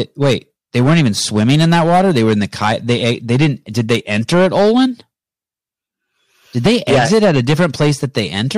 they, wait, they weren't even swimming in that water. They were in the kayak. They eh, they didn't did they enter at Olin? Did they yeah. exit at a different place that they entered?